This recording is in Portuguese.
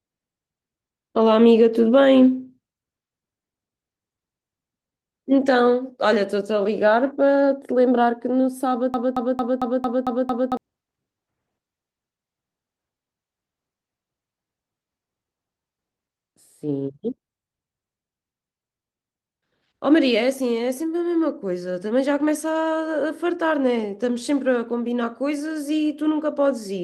Olá, amiga, tudo bem? Então, olha, estou-te a ligar para te lembrar que no sábado Sim. Oh, Maria, é assim, é sempre a mesma coisa. Também já começa a, a fartar, né? Estamos sempre a combinar coisas e tu nunca podes